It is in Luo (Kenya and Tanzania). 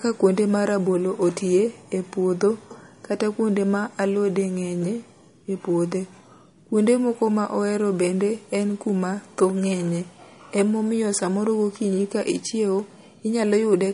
Kaka kuonde ma rabolo otie e puodho, kata kuonde ma alode ngénye e puodo. Kounde moko ma ohero bende, en kuma thoo ngénye. Ema omiyo samoro gokinyi ka ichiewo, inyalo yude